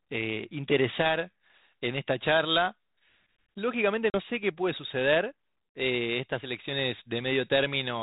eh, interesar en esta charla. Lógicamente sé qué puede suceder. eh, estas elecciones de medio término,